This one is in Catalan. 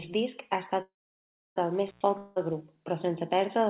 disc ha estat el més folk del grup, però sense perdre